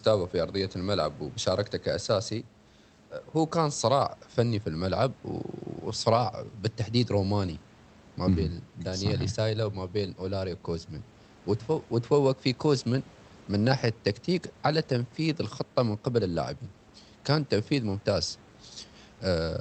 جوستافو في ارضيه الملعب وبشاركته كاساسي آه، هو كان صراع فني في الملعب وصراع بالتحديد روماني ما بين دانييل سايلا وما بين اولاريو كوزمن وتفوق في كوزمن من ناحيه التكتيك على تنفيذ الخطه من قبل اللاعبين كان تنفيذ ممتاز آه